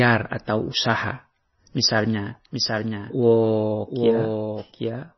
atau usaha misalnya wo kia